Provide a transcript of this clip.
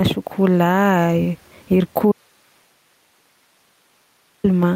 chocolat, ery cola palma